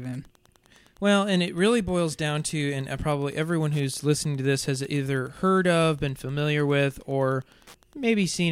even. Well, and it really boils down to, and probably everyone who's listening to this has either heard of, been familiar with, or maybe seen